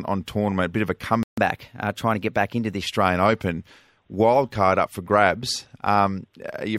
on tournament, a bit of a comeback, uh, trying to get back into the Australian Open wildcard up for grabs. Um, you're